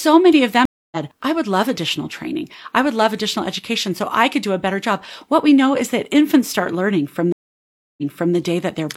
so many of them said, I would love additional training. I would love additional education so I could do a better job. What we know is that infants start learning from the day that they're